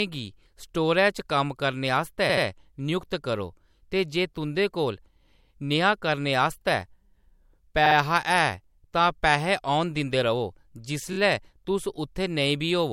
गी स्टोरै च कम्म करने आस्तै नयुक्त करो ते जे तुंʼदे कोल नेहा करने आस्तै पैहा ऐ तां पैहे औन दिंदे र'वो जिसलै तुस उत्थै नेईं बी होवो।